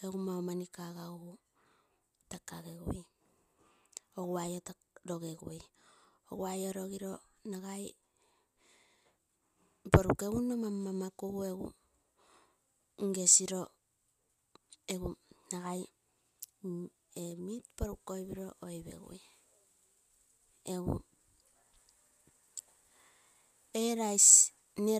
egu ropa takagefui, oguai oo rogegai. Ogu aioo rogiroo nagai porukegu nno mam mama kugu egu ngesiroo egu nagai ee meet porukoipin oi pegui egu ee rice nne